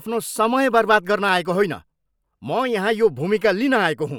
आफ्नो समय बर्बाद गर्न आएको होइन! म यहाँ यो भूमिका लिन आएको हुँ।